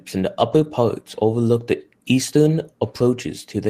in the upper parts overlook the eastern approaches to the